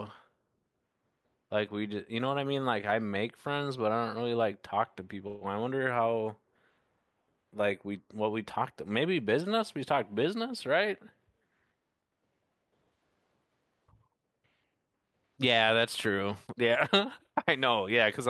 like we did, you know what I mean? Like I make friends, but I don't really like talk to people. I wonder how like we what we talked maybe business? We talked business, right? Yeah, that's true. Yeah. I know. Yeah, 'cause